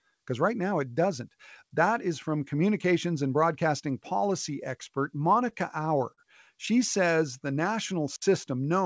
because right now it doesn't. That is from communications and broadcasting policy expert Monica Auer. She says the national system,